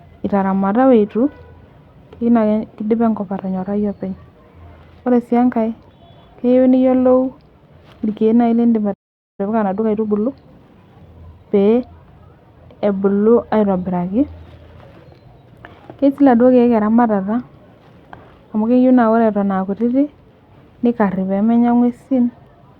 itaramata oitu keyieu na kidipa enkop atonyorai openy, keyieu niyolo irkiek lindim atipika naduo aitubulu pe ebulu aitobiraki keyieu si irkiek eramatata amu ore aa kutitik nikari pemenya ngwesi